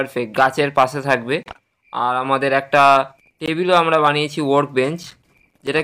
perfect গাছের পাশে থাকবে আর আমাদের একটা টেবিলও আমরা বানিয়েছি ওয়ার্ক বেঞ্চ যেটাকে